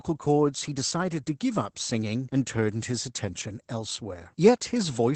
cords, he decided to give up singing and turned his attention elsewhere. Yet his voice